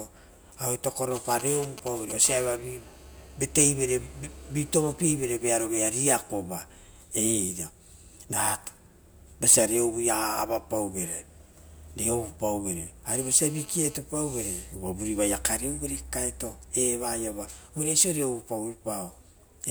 aue tokoropa vireopavoi, vi vateivere, vi tovopieoro vearovira. eiraia riako va vosa reouvuia avapauvere reouvupauvere arivosia. Kaureopauvere ra vui vaia kareuvere. Kaekaeto eva iava uvare veasio rouvupaoepoo